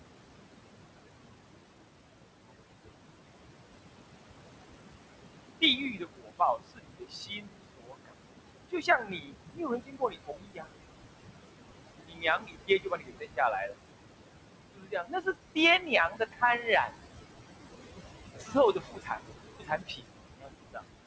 我想不是这样，啊，不是这样。地狱的果报是你的心所感，就像你没有人经过你同意呀，你娘你爹就把你给生下来了，对不对？是不是这样？那是爹娘的贪婪之后的副产副产品呢？你要知道，